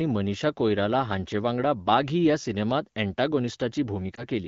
मनीषा कोइराला हांचे वांगडा बाघी ह्या सिनेमांत अँटागोनिस्टाची भुमिका केली.